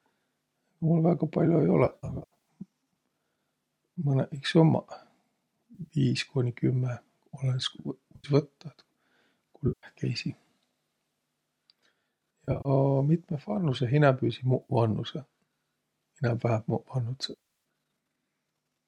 Mul väega pall'o ei olõq agaq mõnõq iks ummaq, viis kooniq kümme. Olõnõs, kuis võttaq, ku lähkeisi. Ja mitmõh vannusõh, inämbüisi muq vannudsõq, inämb-vähämb muq vannudsõq.